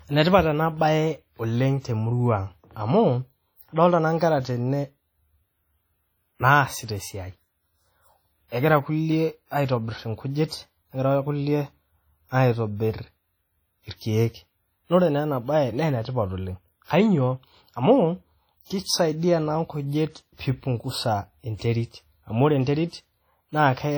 Enetipat ena baye oleng te murua ang' amuu idolita naa inkera tene naasita esiai, egira nkule aitobirr nkujit, negira irkule aitobirr irkeek, naa ore naa ena baye naa enetiopat oleng, kanyio, keisaidiya naa nkujit peipungusa interit, amu kore interit naa